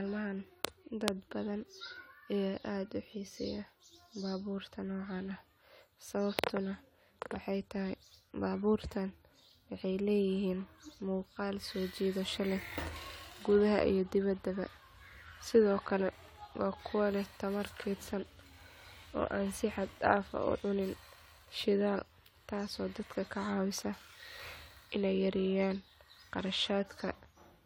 Maalmahan dad badan ayaa aad u xiiseeya baabuurta noocaan ah sababtuna waxay tahay baabuurtaan waxay leeyihiin muuqaal soo jiidasho leh gudaha iyo dibaddaba sidoo kale waa kuwo leh tamar kaydsan oo aan si xad dhaaf ah u cunin shidaal taasoo dadka ka caawisa inay yareeyaan kharashaadka